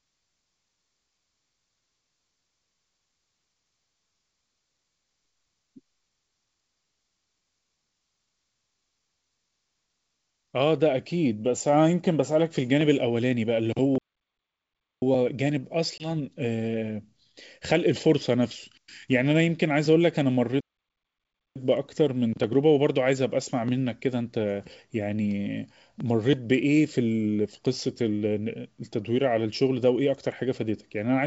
اه ده اكيد بس انا يمكن بسألك في الجانب الاولاني بقى اللي هو جانب اصلا آه، خلق الفرصة نفسه يعني انا يمكن عايز اقول لك انا مريت باكتر من تجربة وبرضه عايز ابقى اسمع منك كده انت يعني مريت بايه في ال... في قصة ال- التدوير على الشغل ده وايه اكتر حاجة فادتك يعني انا